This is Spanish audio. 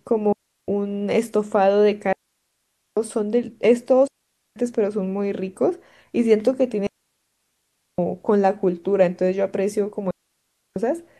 como un estofado de carne son del, es, todos picantes, pero son muy ricos y siento que tienen como con la cultura, entonces yo aprecio como cosas,